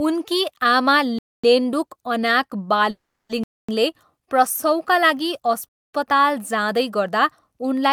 उनकी आमा लेन्डुक अनाक बालिङले प्रसवका लागि अस्पताल जाँदै गर्दा उनलाई